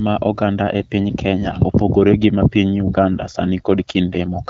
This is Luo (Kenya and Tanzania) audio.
ma oganda e piny Kenya opogore gi ma piny Uganda sani kod kinde